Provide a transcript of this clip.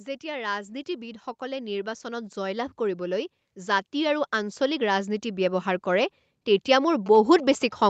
যেতিয়া ৰাজনীতিবিদসকলে নিৰ্বাচনত জয়লাভ কৰিবলৈ জাতি আৰু আঞ্চলিক ৰাজনীতি ব্যৱহাৰ কৰে তেতিয়া মোৰ বহুত বেছি খং